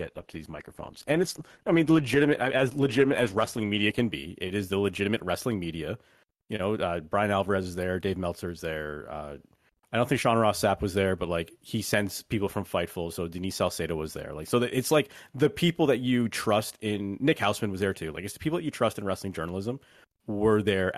get up to these microphones. And it's I mean legitimate as legitimate as wrestling media can be. It is the legitimate wrestling media. You know, uh, Bryan Alvarez is there, Dave Meltzer is there, uh, I don't think Sean Ross Sapp was there, but like he sends people from Fightful. So Denise Salcedo was there. Like, so it's like the people that you trust in Nick Hausman was there too. Like, it's the people that you trust in wrestling journalism were there